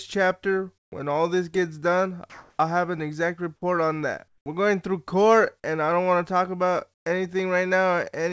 chapter, when all this gets done, I'll have an exact report on that. We're going through court, and I don't want to talk about anything right now,